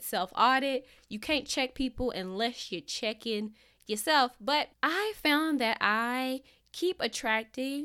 self audit. You can't check people unless you're checking yourself. But I found that I keep attracting